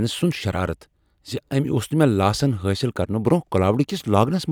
سنٛد شرارتھ ز أمۍ اوس نہٕ مےٚ لاسن حٲصل کرنہٕ برٛونہہ کلاوڈ کس لاگنس